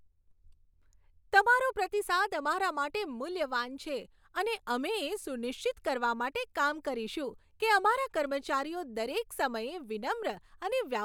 તમારો પ્રતિસાદ અમારા માટે મૂલ્યવાન છે અને અમે એ સુનિશ્ચિત કરવા માટે કામ કરીશું કે અમારા કર્મચારીઓ દરેક સમયે વિનમ્ર અને